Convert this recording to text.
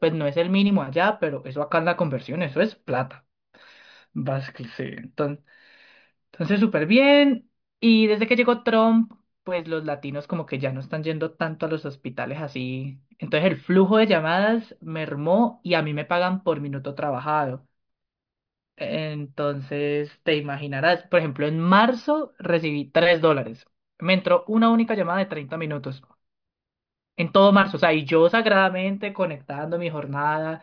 pues no es el mínimo allá, pero eso acá en la conversión, eso es plata, básicamente. sí. Enton- Entonces súper bien y desde que llegó Trump, pues los latinos como que ya no están yendo tanto a los hospitales así. Entonces el flujo de llamadas mermó y a mí me pagan por minuto trabajado. Entonces, te imaginarás, por ejemplo, en marzo recibí 3 dólares. Me entró una única llamada de 30 minutos. En todo marzo, o sea, y yo sagradamente conectando mi jornada